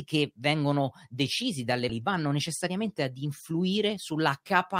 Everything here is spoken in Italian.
che vengono decisi dalle vanno necessariamente ad influire sulla